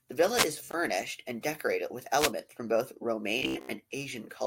The villa is furnished and decorated with elements from both Romanian and Asian